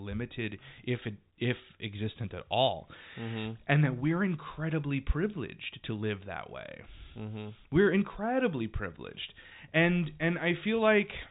limited if it, if existent at all mm-hmm. and that we're incredibly privileged to live that way mm-hmm. we're incredibly privileged and and i feel like